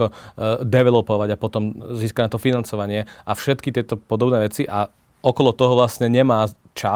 uh, developovať a potom získať na to financovanie a všetky tieto podobné veci a okolo toho vlastne nemá čas